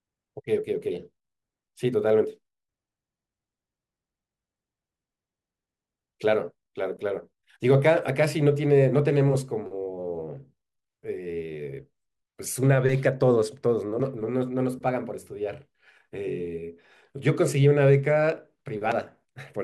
ok, ok, ok. Sí, totalmente. Claro, claro, claro. Digo, acá, acá sí no tiene, no tenemos como eh, pues una beca todos, todos, no, no, no, nos no nos pagan por estudiar. Eh, yo conseguí una beca privada, por